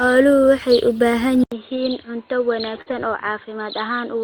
Xooluhu waxay u baahan yihiin cunto wanaagsan oo caafimaad ahaan u wanaagsan.